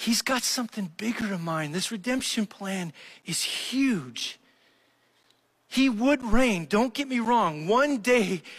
He's got something bigger in mind. This redemption plan is huge. He would reign, don't get me wrong. One day,